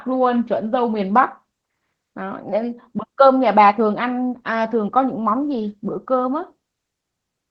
luôn chuẩn dâu miền Bắc đó nên bữa cơm nhà bà thường ăn à, thường có những món gì bữa cơm á